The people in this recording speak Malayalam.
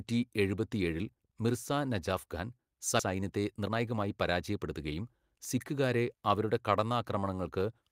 എഴുപത്തിയേഴിൽ മിർസ നജാഫ് ഖാൻ, സബിത സൈന്യത്തെ നിർണ്ണായകമായി പരാജയപ്പെടുത്തുകയും, സിഖുകാരെ അവരുടെ കടന്നാക്രമണങ്ങൾക്ക്